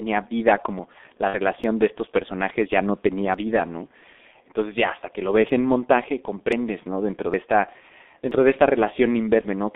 tenía vida, como la relación de estos personajes ya no tenía vida, ¿no? Entonces ya hasta que lo ves en montaje comprendes, ¿no? Dentro de esta dentro de esta relación imberbe, ¿no?